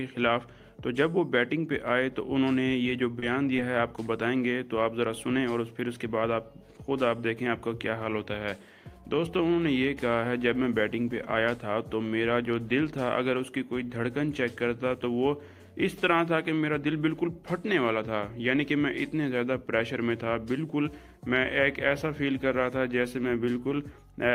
ख़िलाफ़ तो जब वो बैटिंग पे आए तो उन्होंने ये जो बयान दिया है आपको बताएंगे तो आप ज़रा सुने और फिर उसके बाद आप ख़ुद आप देखें आपका क्या हाल होता है दोस्तों उन्होंने ये कहा है जब मैं बैटिंग पे आया था तो मेरा जो दिल था अगर उसकी कोई धड़कन चेक करता तो वो इस तरह था कि मेरा दिल बिल्कुल फटने वाला था यानी कि मैं इतने ज़्यादा प्रेशर में था बिल्कुल मैं एक ऐसा फील कर रहा था जैसे मैं बिल्कुल